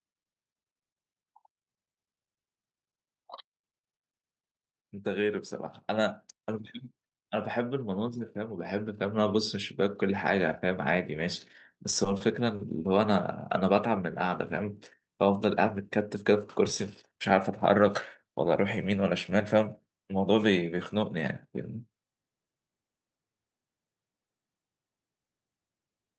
أنت غيري بصراحة أنا أنا بحب أنا بحب المناظر فاهم وبحب فاهم إن أنا أبص من الشباك كل حاجة فاهم عادي ماشي بس هو الفكرة اللي هو أنا أنا بتعب من القعدة فاهم بفضل قاعد متكتف كده في الكرسي مش عارف أتحرك ولا أروح يمين ولا شمال فاهم الموضوع بي- بيخنقني يعني فاهمني؟